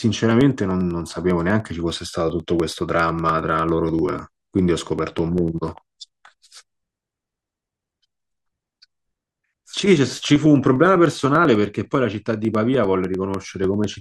sinceramente non, non sapevo neanche ci fosse stato tutto questo dramma tra loro due, quindi ho scoperto un mondo. Sì, c'è- ci fu un problema personale perché poi la città di Pavia volle riconoscere come